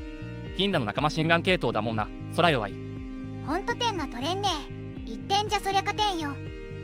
銀河の仲間心眼系統だもんな。空弱い。ほんと点が取れんねえ。1点じゃそりゃ勝てんよ。